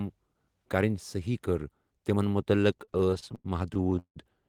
کَرٕنۍ صٔحی کٔر تِمن مُتعلِق ٲس محدوٗد